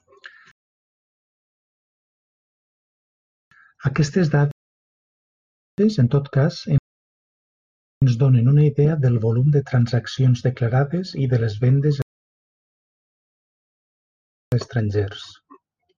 Aquestes dades, en tot cas, ens donen una idea del volum de transaccions declarades i de les vendes a estrangers.